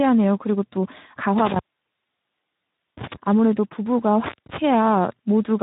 신기하네요. 그리고 또 아무래도 부부가 화목해야 모두가